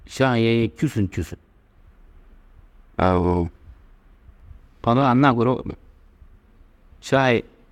šahi-ĩ yaîe čûsu ni čûsu odu anna guru šahi